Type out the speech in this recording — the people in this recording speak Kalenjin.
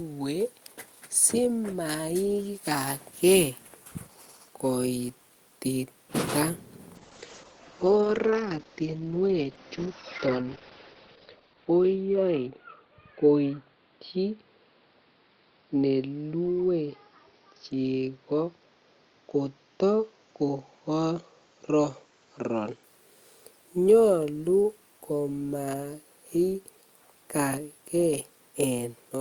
simaikake koitita, oratinwe chuton koyoe koityi neluwe cheko kotokokororon, nyolu kimaikake en